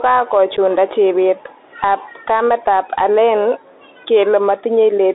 kokakochunda chebet ak kametab alane kele motinye